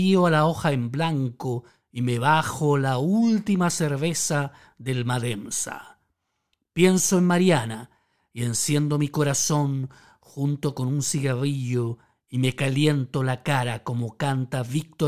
a la hoja en blanco y me bajo la última cerveza del Mademsa. Pienso en Mariana y enciendo mi corazón junto con un cigarrillo y me caliento la cara como canta Víctor